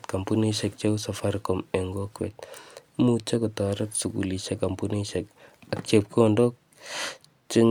kampunishek cheu safaricom en kokwet. Imuche kotoret sukulishek, kampunishek ak chepkondok che